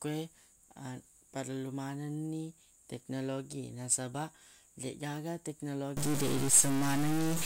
a- parellu manenni teknologi nasabaq deq gaga teknologi deq irisseng manengngi